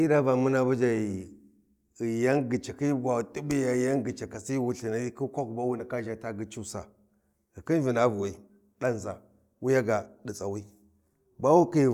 Hyi da muna buya ghi ghi yan gyicakhi wa tibu yay an gyicakasi wulthani hyi Kwaku ba wu ndaka zha ta gyicusa ghi khin vinavuwi danza wuya ga di tsawi ba wu khiyi